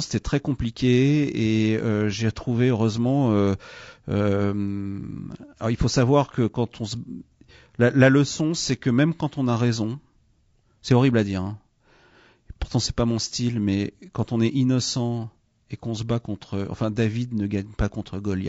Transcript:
c'était très compliqué et j'ai trouvé heureusement. alors il faut savoir que quand on se, la, leçon c'est que même quand on a raison, c'est horrible à dire. Hein. Pourtant c'est pas mon style, mais quand on est innocent et qu'on se bat contre. Enfin, David ne gagne pas contre